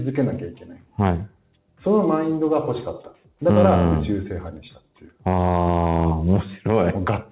続けなきゃいけない、はい、そのマインドが欲しかっただから宇宙制覇にしたっていう、うん、ああ面白いがっ